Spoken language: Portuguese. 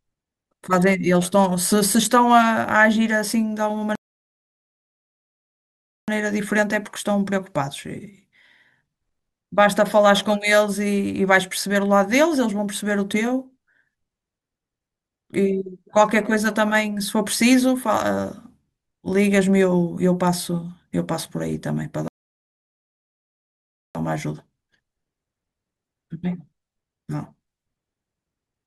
fazem, eles estão, se, se estão a, a agir assim de alguma maneira diferente é porque estão preocupados. E- Basta falares com eles e, e vais perceber o lado deles, eles vão perceber o teu. E qualquer coisa também, se for preciso, fa- ligas-me eu, eu passo, eu passo por aí também para dar uma ajuda. Tá bem? Não.